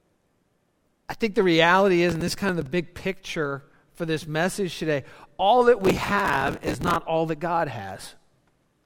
I think the reality is, and this is kind of the big picture for this message today, all that we have is not all that God has